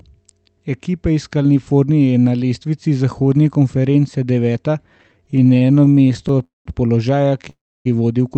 Ekipa iz Kalifornije je na lestvici zahodne konference deveta in eno mesto od položaja, ki vodi v